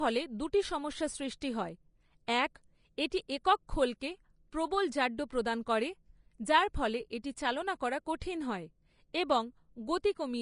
ফলে দুটি সমস্যা সৃষ্টি হয় এক, এটি একক খোলকে প্রবল জাড্য প্রদান করে, যার ফলে এটি চালনা করা কঠিন হয় এবং গতি কমিয়ে